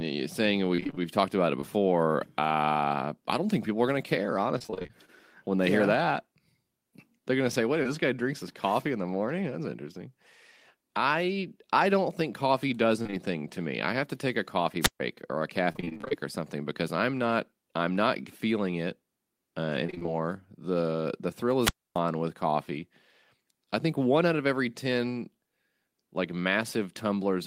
and saying we we've talked about it before, uh, I don't think people are going to care honestly when they yeah. hear that. They're going to say, "Wait, this guy drinks his coffee in the morning? That's interesting." I I don't think coffee does anything to me. I have to take a coffee break or a caffeine break or something because I'm not I'm not feeling it uh, anymore. The the thrill gone with coffee. I think one out of every ten like massive tumblers